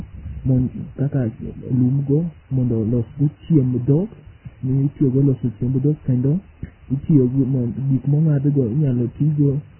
kaka lumgo mondo losgo chiemb dhok mitiyogo e loso chiemb dhok kendo gik mong'adgo inyalo tigo